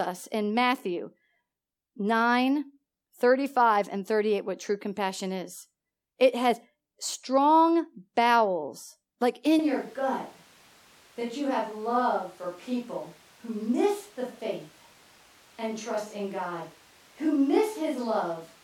us in Matthew 9, 35, and 38 what true compassion is. It has strong bowels, like in your gut, that you have love for people who miss the faith and trust in God, who miss his love,